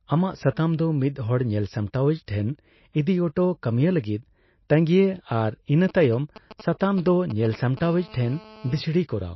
ᱟᱢᱟᱜ ᱥᱟᱛᱟᱢ ᱫᱚ ᱢᱤᱫᱦᱚᱲ ᱧᱮᱞᱥᱟᱢᱴᱟᱣᱤᱡ ᱴᱷᱮᱱ ᱤᱫᱤ ᱚᱴᱚ, ᱠᱟᱹᱢᱤᱭᱟᱹ ᱞᱟᱹᱜᱤᱫ ᱛᱟᱸᱜᱤᱭ ᱟᱨ ᱤᱱᱟᱹ ᱛᱟᱭᱚᱢ ᱥᱟᱛᱟᱢ ᱫᱚ ᱧᱮᱞᱥᱟᱢᱴᱟᱣᱤᱡ ᱴᱷᱮᱱ ᱵᱤᱥᱲᱤ ᱠᱚᱨᱟᱣ